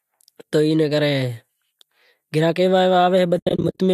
تو اینے کرے گراہک ایوا ایوا آئیں تو بدہاں نیں مطعمن